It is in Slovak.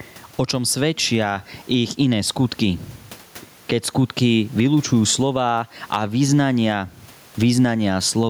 o čom svedčia ich iné skutky. Keď skutky vylúčujú slová a význania, význania